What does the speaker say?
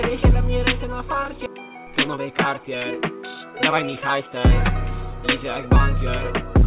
A47 mnie ręce na farcie To nowej kartie Dawaj mi hajster Idzie jak bankier